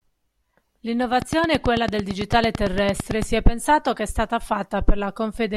L' innovazione è quella del digitale terrestre e si è pensato che è stata fatta per la